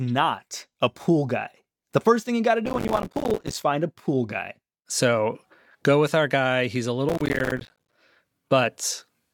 not a pool guy. The first thing you got to do when you want a pool is find a pool guy. So go with our guy. He's a little weird, but